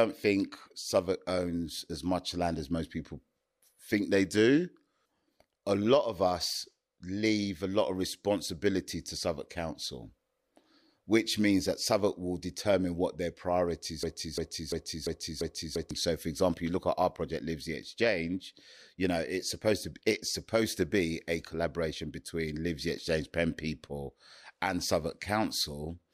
don't think Southwark owns as much land as most people think they do. A lot of us leave a lot of responsibility to Southwark Council, which means that Southwark will determine what their priorities things. So, for example, you look at our project, Livesey Exchange. You know, it's supposed to it's supposed to be a collaboration between Livesey Exchange, Pen People, and Southwark Council.